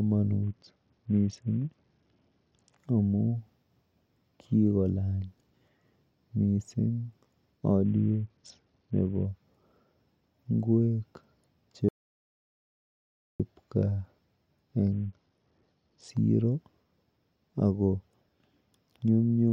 komonut mising amu kikolany mising alyet nepo ng'wek chepo kipkaa eng siro ako nyumnyum